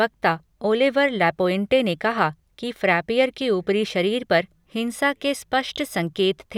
प्रवक्ता Oliver LaPointe ने कहा कि फ्रैपियर के ऊपरी शरीर पर "हिंसा के स्पष्ट संकेत"